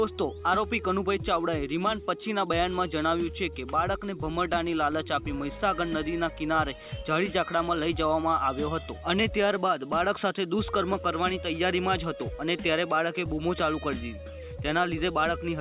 દોસ્તો આરોપી કનુભાઈ ચાવડાએ રિમાન્ડ પછીના બયાનમાં જણાવ્યું છે કે બાળકને ભમરડાની લાલચ આપી મહિસાગર નદીના કિનારે જાળી ઝાકડામાં લઈ જવામાં આવ્યો હતો અને ત્યારબાદ બાળક સાથે દુષ્કર્મ કરવાની તૈયારીમાં જ હતો અને ત્યારે બાળકે બૂમો ચાલુ કરી દીધી તેના લીધે બાળકની